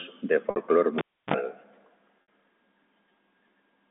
de folklor musical.